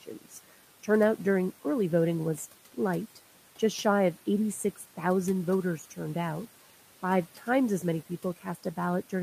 questions. Turnout during early voting was light. Just shy of 86,000 voters turned out. Five times as many people cast a ballot during